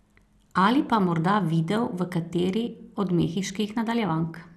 Ali pa morda videl v kateri od mehiških nadaljevank?